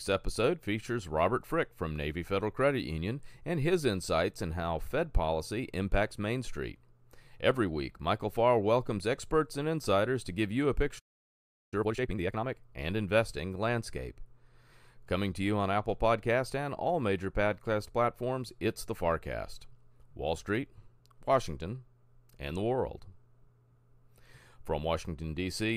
episode features Robert Frick from Navy Federal Credit Union and his insights on how Fed policy impacts Main Street. Every week, Michael Farr welcomes experts and insiders to give you a picture of what is shaping the economic and investing landscape. Coming to you on Apple Podcast and all major podcast platforms, it's the FarrCast. Wall Street, Washington, and the world. From Washington, D.C.,